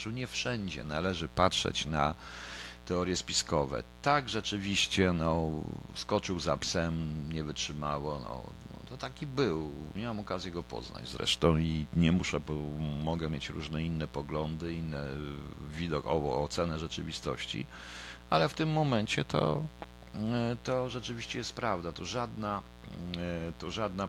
nie wszędzie należy patrzeć na teorie spiskowe. Tak, rzeczywiście, no, skoczył za psem, nie wytrzymało, no, no to taki był. Miałem okazję go poznać zresztą i nie muszę, bo mogę mieć różne inne poglądy, inny widok, ocenę rzeczywistości, ale w tym momencie to E, to rzeczywiście jest prawda. To żadna, e, to żadna,